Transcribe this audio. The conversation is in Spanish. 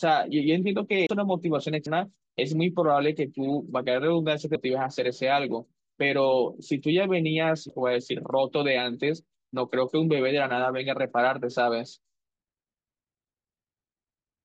sea, yo, yo entiendo que una motivación externa, es muy probable que tú, va a caer redundancia, te motives a hacer ese algo. Pero si tú ya venías, que voy a decir, roto de antes, no creo que un bebé de la nada venga a repararte, ¿sabes?